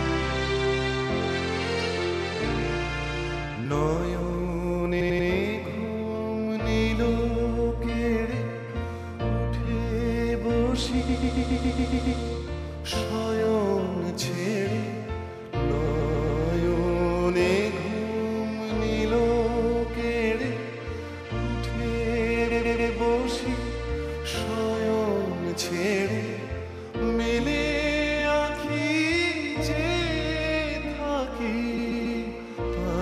Sí